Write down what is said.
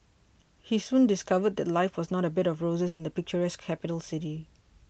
he soon discovered that life was not a bed of roses in the picturesque capital city